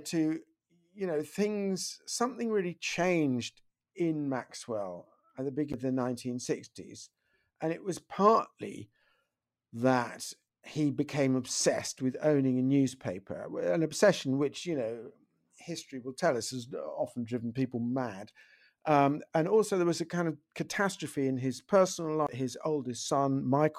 to, you know, things, something really changed in Maxwell at the beginning of the 1960s. And it was partly that he became obsessed with owning a newspaper, an obsession which, you know, history will tell us has often driven people mad. Um, and also, there was a kind of catastrophe in his personal life that his oldest son, Michael,